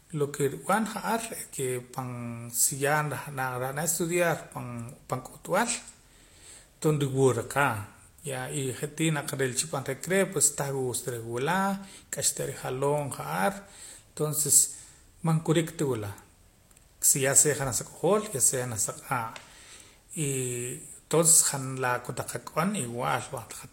lo ke nrub'an ja'ar es ke pan si ya rah nam estudiar pan pan k'uhtb'al toon nruwura qa ya y je'tii naq rilacha pan recreo pues tah wuus ta reh wula k'axa te' rijaloom ja'ar toonses man kurik ta wila si ya sea janaj sa k'ojool ya sea janaj sa q'aa' y toonses je' laa kotaq ak'on iwaal va